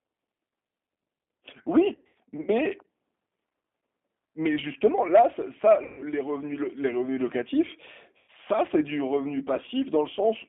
Oui, mais Mais justement, là, ça, ça, les revenus, lo- les revenus locatifs, ça, c'est du revenu passif dans le sens